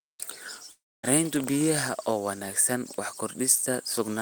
Maaraynta biyaha oo wanaagsan waxay kordhisaa sugnaanta